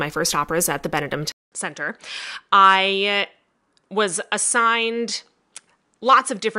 my first operas at the Benedum T- Center. I was assigned lots of different